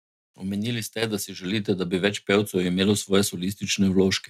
Omenili ste, da si želite, da bi več pevcev imelo svoje solistične vložke.